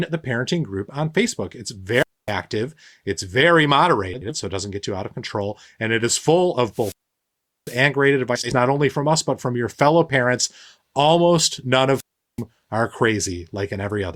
the parenting group on Facebook. It's very active, it's very moderated, so it doesn't get too out of control. And it is full of and great advice, not only from us, but from your fellow parents almost none are crazy like in every other